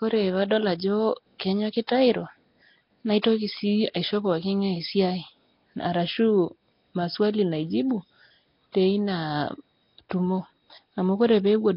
ore paa adol ajo kenyokita airo naitoki sii aisho poki ng`ae esiai arashu maswali naijibu teina tumo. Amu ore amu pee epuo